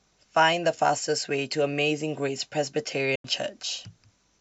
Find The fastest Way to Amazing Grace Presbyterian Church